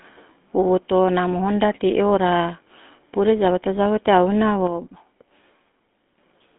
puvuto namo honda te e ora pure javo te javo te avonu avo